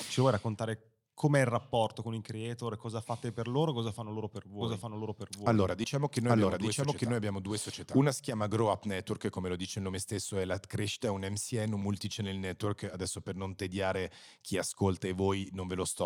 Ci vuoi raccontare com'è il rapporto con i creator, cosa fate per loro, cosa fanno loro per voi? Allora, diciamo che noi abbiamo due società. Una si chiama Grow Up Network, come lo dice il nome stesso, è la crescita, è un MCN, un multi-channel network. Adesso per non tediare chi ascolta e voi non ve lo sto